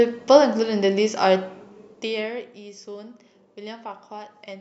people included in the list are Tear Ee Soon William Farquhar and